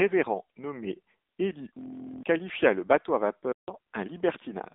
révérend, nommé Elihu, qualifia le bateau à vapeur « un libertinage